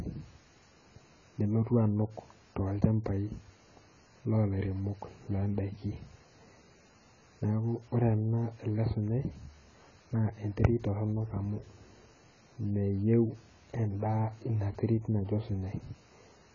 nelotu anuk tolchambai loo ilairemok loo daikin. Neeku ore ele sunyai naa enterit toronok amuu meyeu edaa ina terit naji osunyai.